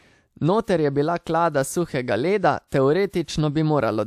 Noter je bila klada suhega leda, teoretično bi moralo